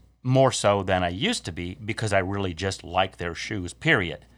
more so than I used to be because I really just like their shoes. Period.